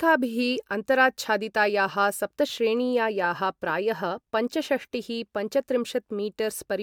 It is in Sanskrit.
इष्टिकाभिः अन्तराच्छादितायाः सप्तश्रेणीयायाः प्रायः पञ्चषष्टिः पञ्चत्रिंशत् मीटर्स्